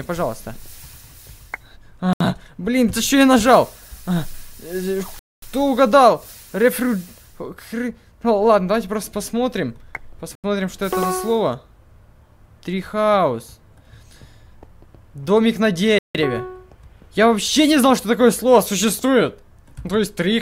пожалуйста. А, блин, ты что я нажал? А, э, кто угадал? Рефрю... Хры... Ну, ладно, давайте просто посмотрим. Посмотрим, что это за слово. Трихаус. Домик на дереве. Я вообще не знал, что такое слово существует. Ну, то есть